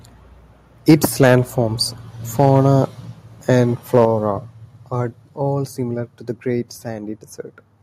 Its landforms, fauna and flora are all similar to the Great Sandy Desert.